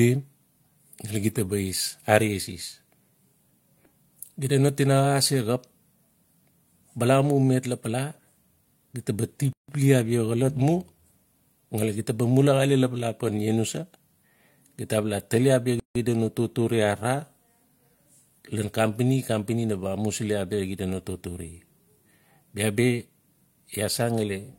ngali gita ba es aare eses. Xida no tinaxa ase xao, bala mu met lapala gita ba tipli abia xolot mu ngali gita ba mulaxale lapala pan ienusa. Gita ba la tali abia xida no totore arara ngali company-company na ba amusili abia xida no totore. Bia bi iaa san ngali